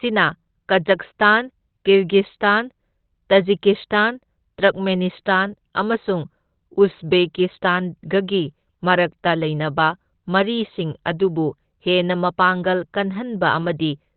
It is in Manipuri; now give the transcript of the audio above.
ꯑꯁꯤꯅ ꯀꯖꯛꯁꯇꯥꯟ, ꯀꯤꯔꯒꯤꯁꯇꯥꯟ, ꯇꯥꯖꯤꯀꯤꯁꯇꯥꯟ, ꯇ꯭ꯔꯛꯃꯦꯅꯤꯁꯇꯥꯟ ꯑꯃꯁꯨꯡ ꯎꯖꯕꯦꯀꯤꯁꯇꯥꯟꯒꯒꯤ ꯃꯔꯛꯇ ꯂꯩꯅꯕ ꯃꯔꯤꯁꯤꯡ ꯑꯗꯨꯕꯨ ꯍꯦꯟꯅ ꯃꯄꯥꯡꯒꯜ ꯀꯜꯍꯟꯕ ꯑꯃꯗꯤ